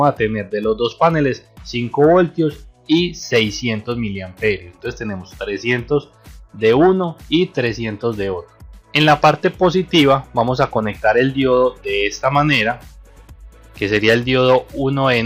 a tener de los dos paneles 5 voltios y 600 miliamperios. Entonces tenemos 300 de uno y 300 de otro. En la parte positiva vamos a conectar el diodo de esta manera, que sería el diodo